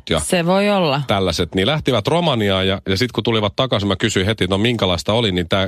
ja Se voi olla. tällaiset. Niin lähtivät Romaniaan ja, ja sitten kun tulivat takaisin, mä kysyin heti, että no minkälaista oli, niin